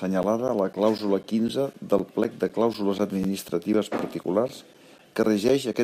l'assenyalada a la clàusula quinze del plec de clàusules administratives particulars que regeix